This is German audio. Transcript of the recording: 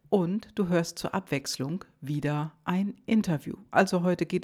und du hörst zur Abwechslung wieder ein Interview. Also heute geht